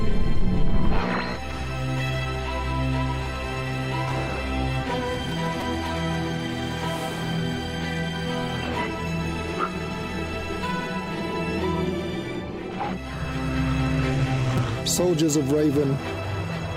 soldiers of Raven,